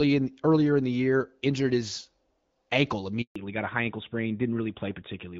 in earlier in the year, injured his ankle immediately, got a high ankle sprain, didn't really play particularly